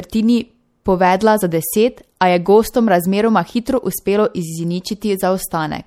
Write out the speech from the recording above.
četrtini povedla za deset, a je gostom razmeroma hitro uspelo izničiti zaostanek.